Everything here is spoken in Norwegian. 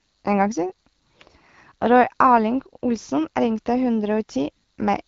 Roy Erling Olsen ringte 110 med